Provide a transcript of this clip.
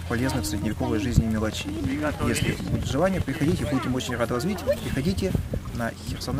полезных в средневековой жизни мелочей. Если будет желание, приходите, будем очень рады вас видеть. Приходите, на Херсонес